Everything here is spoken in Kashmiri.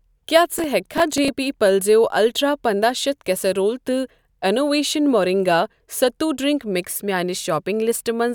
کیٛاہ ژٕ ہٮ۪کہٕ کھہ جےپی پَلَزیو الٹرٛا پنداہ شتھ کیسِرول تہٕ innovation moringa sattu drink mix میاٛنہِ شاپِنٛگ لِسٹہٕ منٛزٕ